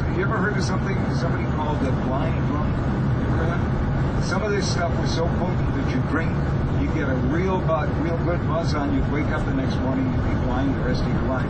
You ever heard of something somebody called the blind drunk? Some of this stuff was so potent that you drink, you get a real buzz, real good buzz on you. Wake up the next morning, you'd be blind the rest of your life.